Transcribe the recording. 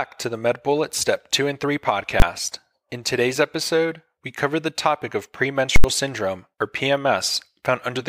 back to the MedBullet Step 2 and 3 podcast. In today's episode, we cover the topic of premenstrual syndrome, or PMS, found under the